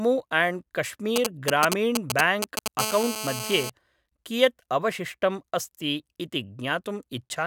And Kashmir Grameen bank account मध्ये कियत् अवशिष्टम् अस्ति इति ज्ञातुम् इच्छामि।